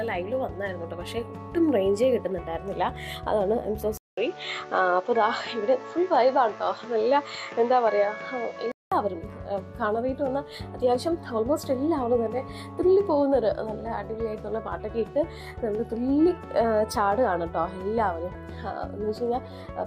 ലൈവിൽ വന്നായിരുന്നു കേട്ടോ പക്ഷേ ഒട്ടും റേഞ്ചേ കിട്ടുന്നുണ്ടായിരുന്നില്ല അതാണ് ഐ എം സോ സോറി അപ്പോൾ ദാ ഇവിടെ ഫുൾ വൈബാണ് കേട്ടോ നല്ല എന്താ പറയുക എല്ലാവരും കാണാനായിട്ട് വന്ന അത്യാവശ്യം ഓൾമോസ്റ്റ് എല്ലാവരും തന്നെ തുള്ളി പോകുന്നൊരു നല്ല അടിപൊളിയായിട്ടുള്ള പാട്ടൊക്കെ ഇട്ട് നമ്മൾ തുള്ളി ചാടുകയാണ് കേട്ടോ എല്ലാവരും എന്ന് വെച്ച്